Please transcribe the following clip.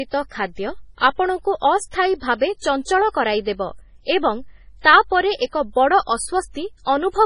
ଖାଦ୍ୟ ଆପଣଙ୍କୁ ଅସ୍ଥାୟୀ ଭାବେ ଚଞ୍ଚଳ କରାଇଦେବ ଏବଂ ତା' ପରେ ଏକ ବଡ଼ ଅସ୍ଵସ୍ତି ଅନୁଭବ